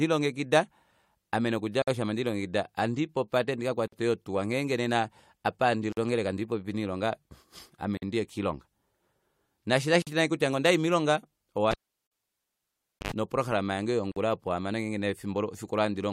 longekida ame nokudja aapo shama ndelilongekida handii popate ndikakwate outwa ngeenge nena apa handi longele kandili popepi noilonga amendiye koilonga naashi nee ngee ondayi moilonga ohandi noprograma yange yongula yopohamano ngenge efiku oolo ohandilongo